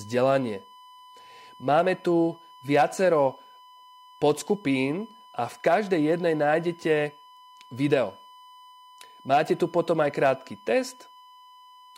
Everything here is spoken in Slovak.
vzdelanie. Máme tu viacero podskupín a v každej jednej nájdete video. Máte tu potom aj krátky test,